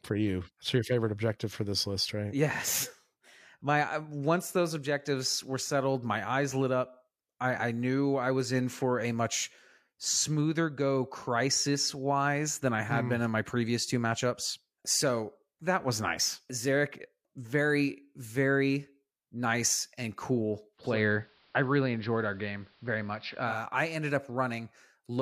for you. It's your favorite objective for this list, right? Yes. My uh, once those objectives were settled, my eyes lit up. I, I knew I was in for a much smoother go crisis wise than I had mm. been in my previous two matchups. So that was nice. Zarek, very, very nice and cool player I really enjoyed our game very much. Uh, I ended up running